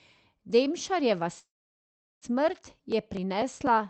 Demšarjeva smrt je prinesla vakuum.